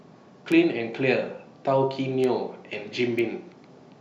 Clean and Clear Tao Kae Noi and Jim Beam